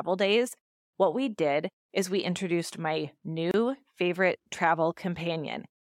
days, what we did is we introduced my new favorite travel companion.